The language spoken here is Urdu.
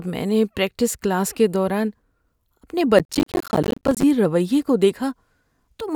میں نے پریکٹس کلاس کے دوران اپنے بچے کے خلل پذیر رویے کو دیکھا تو